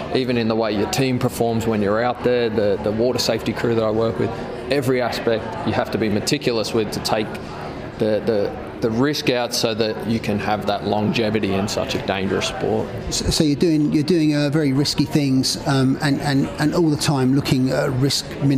even in the way your team performs when you're out there, the, the water safety crew that I work with, every aspect you have to be meticulous with to take the, the, the risk out so that you can have that longevity in such a dangerous sport. So, so you're doing you're doing uh, very risky things um, and, and, and all the time looking at risk